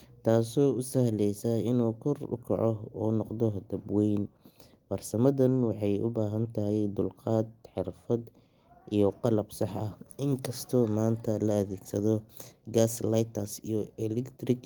taasoo u sahlaysa inuu kor u kaco oo noqdo dab weyn. Farsamadan waxay u baahan tahay dulqaad, xirfad iyo qalab sax ah. Inkastoo maanta la adeegsado gas lighters iyo electric